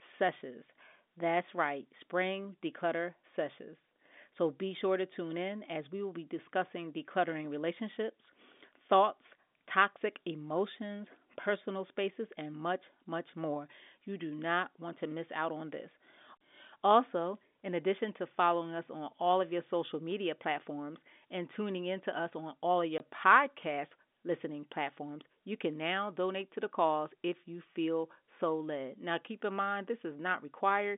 sessions. That's right, spring declutter sessions. So be sure to tune in as we will be discussing decluttering relationships, thoughts, toxic emotions, personal spaces, and much, much more. You do not want to miss out on this. Also, in addition to following us on all of your social media platforms and tuning in to us on all of your podcasts listening platforms. You can now donate to the cause if you feel so led. Now, keep in mind, this is not required,